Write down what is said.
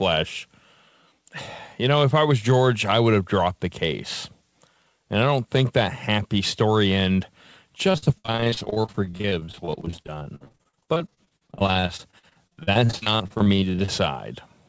flesh, you know, if I was George, I would have dropped the case. And I don't think that happy story end justifies or forgives what was done. But alas, that's not for me to decide.